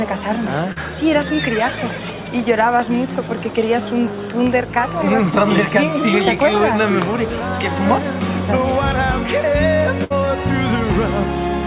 de casarme. Ah. Sí, eras un criaje. Y llorabas mucho porque querías un Thundercat. Un Thundercat, sí, ¿Te acuerdas? qué memoria. ¿Qué fumas?